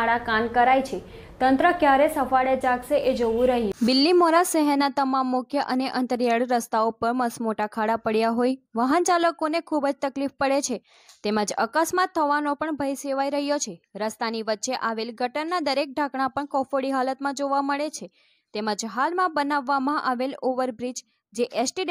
આડા કાન કરાય છે તંત્ર ક્યારે સફાળે જાગશે એ જોવું રહ્યું બિલ્લીમોરા શહેરના તમામ મુખ્ય અને અંતરિયાળ રસ્તાઓ પર મસમોટા ખાડા પડ્યા હોય વાહન ચાલકોને ખૂબ જ તકલીફ પડે છે તેમજ અકસ્માત થવાનો પણ ભય સેવાઈ રહ્યો છે રસ્તાની વચ્ચે આવેલ ગટરના દરેક ઢાંકણા પણ કોફોડી હાલતમાં જોવા મળે છે તેમજ હાલમાં બનાવવામાં આવેલ ઓવરબ્રિજ જે એસટી